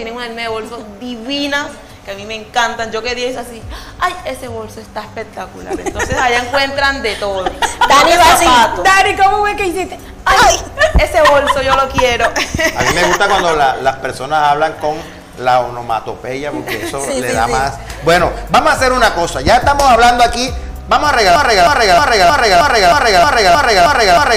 tienen una de bolsos divinas que a mí me encantan. Yo quería es así, ay, ese bolso está espectacular. Entonces allá encuentran de todo. Dani Dani, ¿cómo fue que hiciste? Ay, ese bolso yo lo quiero. A mí me gusta cuando las personas hablan con la onomatopeya porque eso le da más. Bueno, vamos a hacer una cosa. Ya estamos hablando aquí Vamos a regalar